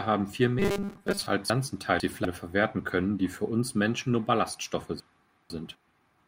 haben vier Mägen, weshalb sie Pflanzenteile verwerten können, die für uns Menschen nur Ballaststoffe sind.